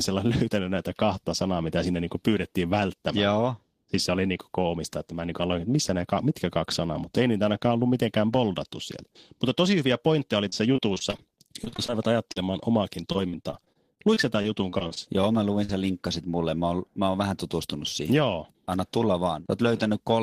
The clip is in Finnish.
löytänyt näitä kahta sanaa, mitä sinne niin pyydettiin välttämään. Joo. Siis se oli niin koomista, että mä niin aloin, että missä ne, mitkä kaksi sanaa, mutta ei niitä ainakaan ollut mitenkään boldattu sieltä. Mutta tosi hyviä pointteja oli tässä jutussa, jotka saivat ajattelemaan omaakin toimintaa. Luiko sä tämän jutun kanssa? Joo, mä luin, sen linkkasit mulle. Mä oon, mä oon vähän tutustunut siihen. Joo. Anna tulla vaan. Sä oot löytänyt kolme